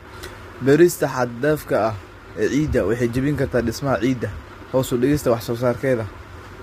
Beerista xad-dhaafka ah ee ciidda waxay jebin kartaa dhismaha ciidda, hoos u dhigista wax soo saarkeeda.